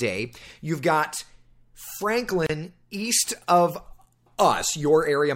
You've got Franklin east of us, your area,